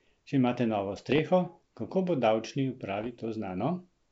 Če imate novo streho, kako bo davčni upravi to znano?